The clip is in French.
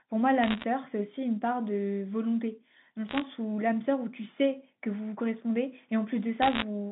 Pour moi, l'âme sœur, c'est aussi une part de volonté. Dans le sens où l'âme sœur, où tu sais que vous vous correspondez, et en plus de ça, vous,